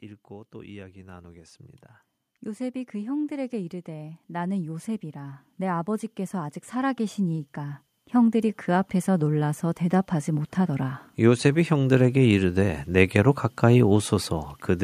읽고 또 이야기 나누겠습니다. 요셉이 그 형들에게 이르되 나는 요셉이라 내 아버지께서 아직 살아 계시니이까 형들이 그 앞에서 놀라서 대답하지 못하더라. 요셉이 형들에게 이르되 내게로 가까이 오소서 그들이